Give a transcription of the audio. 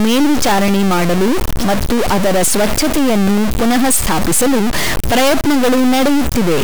ಮೇಲ್ವಿಚಾರಣೆ ಮಾಡಲು ಮತ್ತು ಅದರ ಸ್ವಚ್ಛತೆಯನ್ನು ಪುನಃಸ್ಥಾಪಿಸಲು ಪ್ರಯತ್ನಗಳು ನಡೆಯುತ್ತಿವೆ.